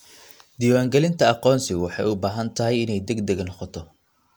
Diiwaangelinta aqoonsigu waxay u baahan tahay inay degdeg noqoto.